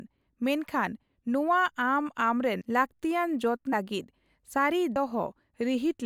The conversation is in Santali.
ᱢᱮᱱᱠᱷᱟᱱ ᱱᱚᱣᱟ ᱟᱢ ᱟᱢᱨᱮᱱ ᱞᱟᱹᱠᱛᱤᱭᱟᱱ ᱡᱚᱛᱱᱟᱣ ᱞᱟᱹᱜᱤᱫ ᱥᱟᱹᱨᱤ ᱫᱚᱦᱚ ᱨᱤᱦᱤᱴ